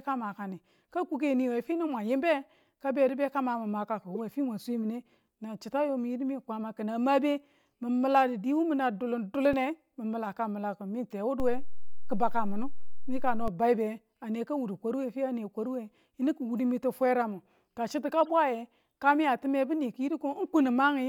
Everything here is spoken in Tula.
makane ka ne ka kuke ni we finu mwan yimbe ka bedu beka mamin makakiku we fi mwan swemine nang chita yo min yidu mi kwama kin a mabe min mila diwu min a dulundulun ne min mila ka milaku mi tewuduwe ki bau ka minu mi ka no baibe ani neka wudu kwaru we finu ane kwaruwe yinu ki wudu mitu fweramu ka chika ka bwaye kami a tumebu ni ki̱ yidu n kun ma i